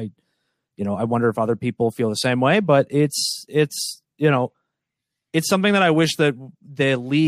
I, you know, I wonder if other people feel the same way. But it's it's you know, it's something that I wish that the league